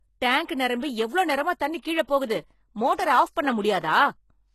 Tank நெரம்பி எவ்ளோ நேரமா தண்ணி கீழப் போகுது, மோட்டர ஆஃப் பண்ண முடியாதா?